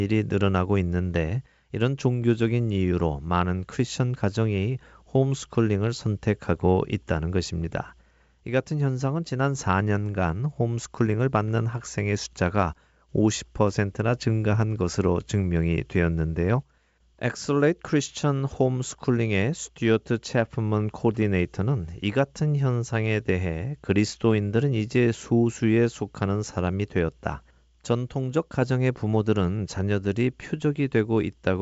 일이 늘어나고 있는데 이런 종교적인 이유로 많은 크리스천 가정이 홈스쿨링을 선택하고 있다는 것입니다. 이 같은 현상은 지난 4년간 홈스쿨링을 받는 학생의 숫자가 50%나 증가한 것으로 증명이 되었는데요. 엑셀레이트 크리스천 홈스쿨링의 스튜어트 체프먼 코디네이터는 이 같은 현상에 대해 그리스도인들은 이제 소수에 속하는 사람이 되었다. 전통적 가정의 부모들은 자녀들이 표적이 되고 있다고